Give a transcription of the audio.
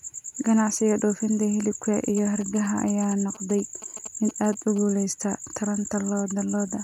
Ganacsiga dhoofinta hilibka iyo hargaha ayaa noqday mid aad u guuleystey taranta lo'da lo'da.